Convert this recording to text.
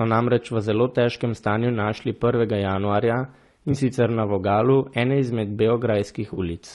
so namreč v zelo težkem stanju našli prvega januarja, in sicer na vogalu ene izmed beograjskih ulic.